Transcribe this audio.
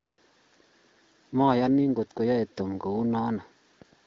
moyoni ngot koyoe Tom kou noe